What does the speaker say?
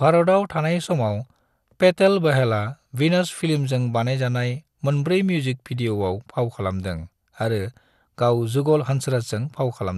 भारतआव थानाय समाव, पेटेल बहलआ वीनास फिल्म्सजों बानायजानाय मोनब्रै मिउजिक वीडियोआव फाव खालामदों आरो गाव जुगल हंसराजजों फाव